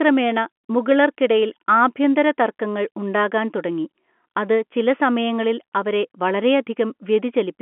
കാലക്രമേണ മുഗളർക്കിടയിൽ ആഭ്യന്തര തർക്കങ്ങൾ ഉണ്ടാകാൻ തുടങ്ങി അത് ചില സമയങ്ങളിൽ അവരെ വളരെയധികം വ്യതിചലിപ്പിച്ചു.